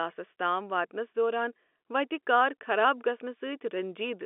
اجلاسس تام واتنس دوران وتہِ كار خراب گژھنہٕ سٕتۍ رنجیدٕہ ۔